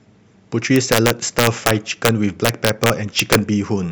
Putri Salad Stir Fry Chicken with black pepper and Chicken Bee Hoon